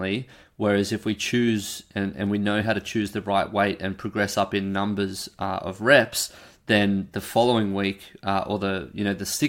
Whereas if we choose and, and we know how to choose the right weight and progress up in numbers uh, of reps, then the following week uh, or the you know the sixth